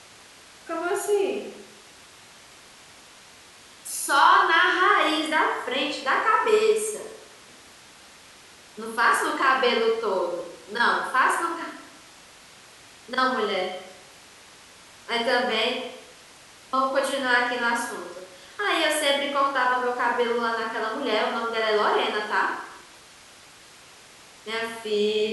Como assim? Só na raiz da frente da cabeça. Não faço no cabelo todo. Não, não faço no cabelo. Não, mulher. Aí também, vamos continuar aqui no assunto. Aí eu sempre cortava meu cabelo lá naquela mulher, o nome dela é Lorena, tá? Minha filha,